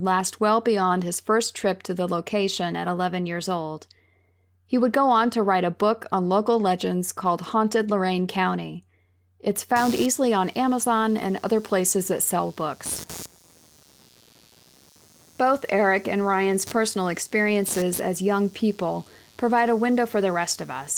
last well beyond his first trip to the location at 11 years old. He would go on to write a book on local legends called Haunted Lorain County. It's found easily on Amazon and other places that sell books. Both Eric and Ryan's personal experiences as young people provide a window for the rest of us.